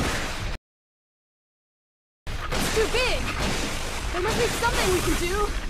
It's too big! There must